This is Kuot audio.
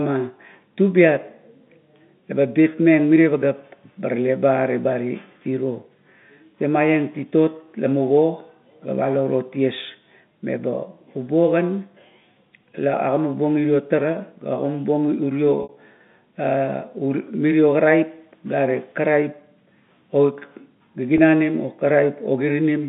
igana. Tubiat laba betmeng mire pageap barale ba are ba tiro. Temaieng titot lamuvo palo urog o ties meba bubuo kan la agimabuong irio tara. ga agimabuoung urio mirio karap ga are karap ogiginanim, okarap o kirinim